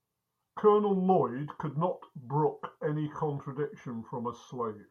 Colonel Lloyd could not brook any contradiction from a slave.